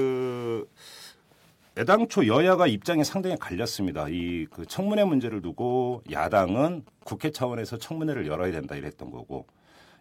그 애당초 여야가 입장이 상당히 갈렸습니다. 이 그 청문회 문제를 두고 야당은 국회 차원에서 청문회를 열어야 된다 이랬던 거고